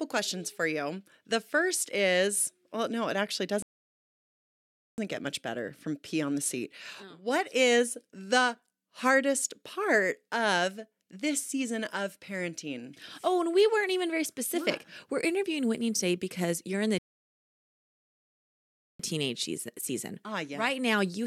questions for you. The first is well, no, it actually doesn't get much better from pee on the seat. Oh. What is the hardest part of this season of parenting. Oh, and we weren't even very specific. We're interviewing Whitney today because you're in the teenage season. Ah, yeah. Right now, you